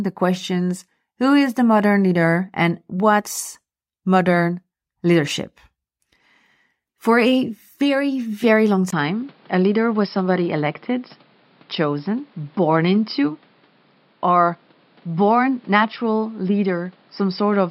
the questions who is the modern leader and what's modern leadership? For a very, very long time, a leader was somebody elected, chosen, born into, or born natural leader some sort of inspiring hero